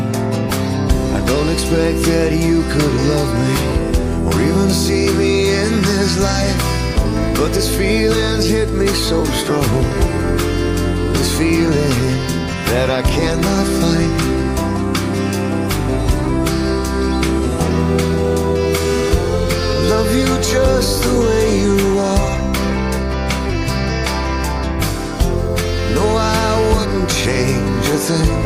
expect that you could love me or even see me in this life. But this feeling's hit me so strong. This feeling that I cannot fight. Love you just the way you are. No, I wouldn't change a thing.